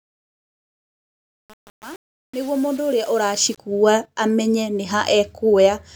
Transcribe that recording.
kana harĩa abatiĩ gũtũma, nĩguo mũndũ ũrĩa ũracikua amenye nĩ ha ekũoya